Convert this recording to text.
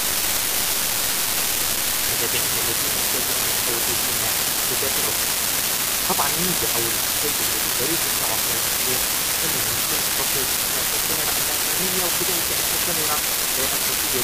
المتابعين الذين يتابعونك أو الذين تتابعهم طبعا الميزة او الشيء الذي فريد من نوعه في هذا التطبيق انه يمكنك التصوير باستخدام الكاميرا الامامية وكذلك الكاميرا آه، الخلفية